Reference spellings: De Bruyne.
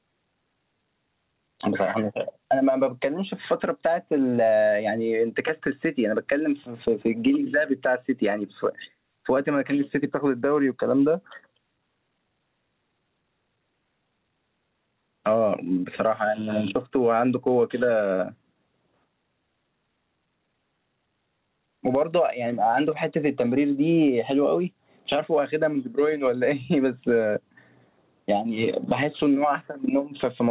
بصراحة أنا أنا ما بتكلمش في الفترة بتاعت ال- يعني انتكاسة السيتي أنا بتكلم في, في, في الجيل الذهبي بتاع السيتي يعني في, في وقت ما كان السيتي بتاخد الدوري والكلام ده اه بصراحة يعني شفته عنده قوة كده وبرضه يعني بقى عنده حتة التمرير دي حلوة قوي مش عارف هو اخدها من دي بروين ولا ايه بس يعني بحسه ان هو احسن منهم في في